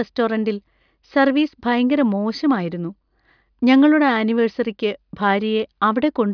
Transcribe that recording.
റെസ്റ്റോറന്‍റിൽ സർവീസ് ഭയങ്കര മോശം ആയിരുന്നു, ഞങ്ങളുടെ ആനിവേഴ്സറിക്ക് ഭാര്യയെ അവിടെ